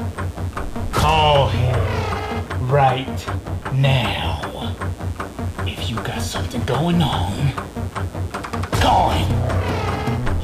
Call him right now. If you got something going on, call him.